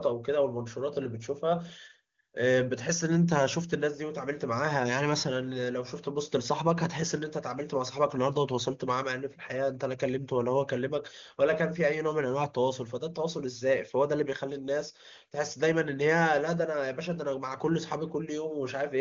أو كده والمنشورات اللي بتشوفها آه، بتحس ان انت شفت الناس دي وتعاملت معاها يعني مثلا لو شفت بوست لصاحبك هتحس ان انت اتعاملت مع صاحبك النهارده وتواصلت معاه مع ان في الحقيقه انت لا كلمته ولا هو كلمك ولا كان في اي نوع من انواع التواصل فده التواصل ازاي فهو ده اللي بيخلي الناس تحس دايما ان هي لا ده انا يا باشا ده انا مع كل اصحابي كل يوم ومش عارف ايه